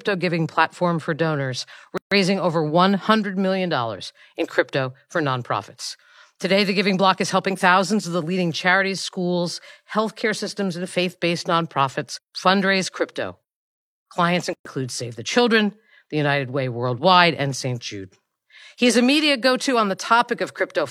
crypto giving platform for donors, raising over $100 million in crypto for nonprofits. Today, the Giving Block is helping thousands of the leading charities, schools, healthcare systems, and faith based nonprofits fundraise crypto. Clients include Save the Children, the United Way Worldwide, and St. Jude. He is a media go to on the topic of crypto